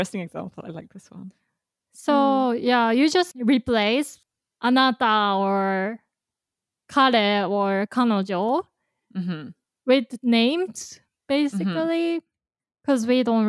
interesting example. I like this one. So, mm. yeah, you just replace anata or kare or kanojo mm-hmm. with names, mm-hmm. basically, because mm-hmm. we don't